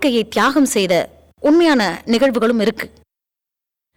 தியாகம் செய்த உண்மையான நிகழ்வுகளும் இருக்கு